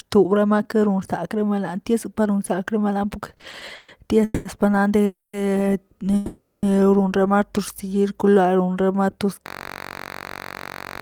ramaneron xkakꞌ malanties palonsakꞌ malapkə, ties palade ne ronroma syill kolane ronromak